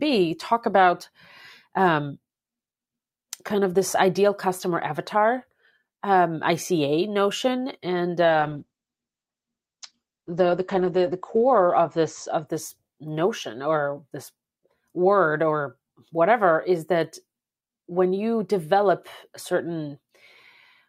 be talk about um, kind of this ideal customer avatar um, ICA notion and um, the the kind of the, the core of this of this notion or this word or whatever is that when you develop certain